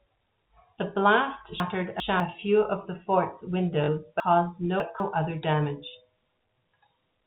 The blast shattered a few of the fort's windows but caused no other damage.